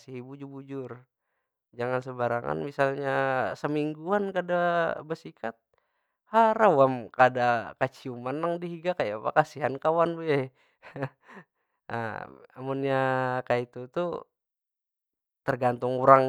bujur- bujur. jangan sembarangan misalnya semingguan kada besikat. Harau am kada kaciuman nang di higa kayapa kasian kawan. munnya kaytu tu, tergantung urangnya